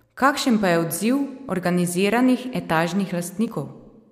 Kakšen pa je odziv organiziranih etažnih lastnikov?